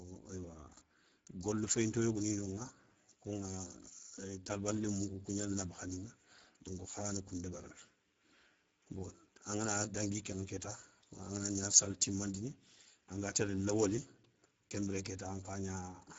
eywa golé féyinto yogoniy noŋa kouŋa, euu taliba lémoukou kougnana nabakhaniŋa donk khana kou ndébérini. Bon angana dangui kéŋa kéta anganagni arssala timandini, anga télé léwéli, kenbiré kéta ankha gna